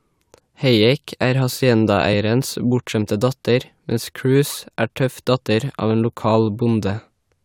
Hayek er haciendaeierens bortskjemte datter, mens Cruz er tøff datter av en lokal bonde.